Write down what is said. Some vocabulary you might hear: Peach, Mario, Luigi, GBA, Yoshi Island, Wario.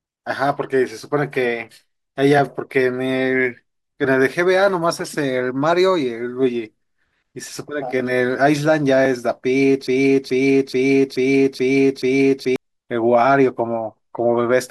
Ajá, porque se supone que ella, porque en el, en el de GBA nomás es el Mario y el Luigi. Y se supone que en el Island ya es The Peach, el Wario como, como bebés